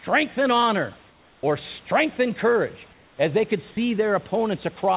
strength and honor, or strength and courage, as they could see their opponents across